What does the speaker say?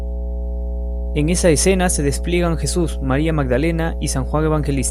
En esa escena se despliegan Jesús, María Magdalena y San Juan Evangelista.